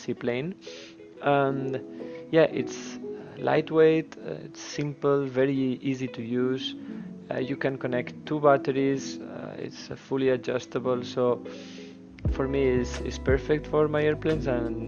plane. And yeah, it's lightweight, uh, it's simple, very easy to use. Uh, you can connect two batteries, it's fully adjustable so for me it's perfect for my airplanes and